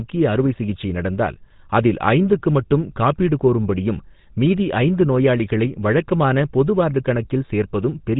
முக்கிய அறுவை சிகிச்சை நடந்தால் அதில் ஐந்துக்கு மட்டும் காப்பீடு கோரும்படியும் மீதி ஐந்து நோயாளிகளை வழக்கமான பொது வார்டு கணக்கில் சேர்ப்பதும் பெரிய